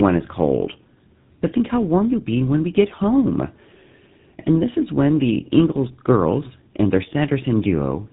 is cold, but think how warm you'll be when we get home. And this is when the Ingalls girls and their Sanderson duo